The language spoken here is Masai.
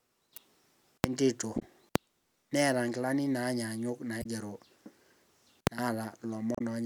neeta inkilani naanyanyuk naigero naata ilomon